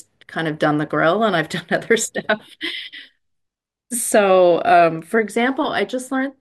kind of done the grill and I've done other stuff. So, um, for example, I just learned